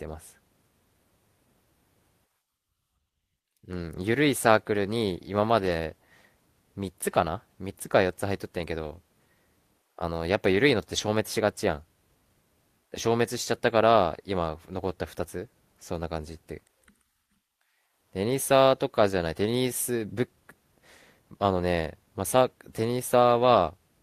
ます。うん、ゆるいサークルに今まで3つかな ?3 つか4つ入っとってんやけど、あの、やっぱゆるいのって消滅しがちやん。消滅しちゃったから、今残った2つそんな感じって。テニサーとかじゃない、テニス部、あのね、まあ、サーテニサーは